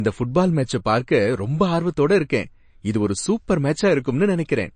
இந்த ஃபுட்பால் மேட்ச்ச பார்க்க ரொம்ப ஆர்வத்தோட இருக்கேன். இது ஒரு சூப்பர் மேட்ச்சா இருக்கும்னு நினைக்கிறேன்.